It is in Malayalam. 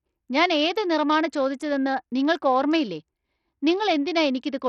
ഞാൻ ഏത് നിറമാണ് ചോദിച്ചതെന്ന് നിങ്ങള്‍ക്ക് ഓർമ്മയില്ലേ? നിങ്ങള്‍ എന്തിനാ എനിക്ക് ഇത്